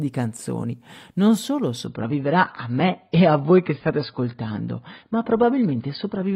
di canzoni non solo sopravviverà a me e a voi che state ascoltando, ma probabilmente sopravviverà